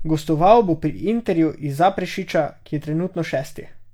Gostoval bo pri Interju iz Zaprešića, ki je trenutno šesti.